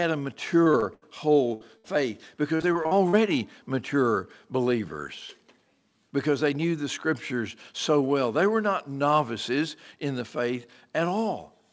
a mature whole faith because they were already mature believers because they knew the scriptures so well. They were not novices in the faith at all.